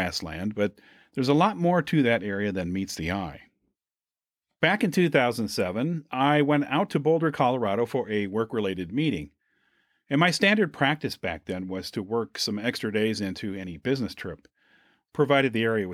grassland, but there's a lot more to that area than meets the eye. Back in 2007, I went out to Boulder, Colorado for a work related meeting. And my standard practice back then was to work some extra days into any business trip provided the area was